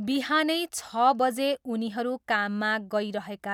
बिहानै छ बजे उनीहरू काममा गइरहेका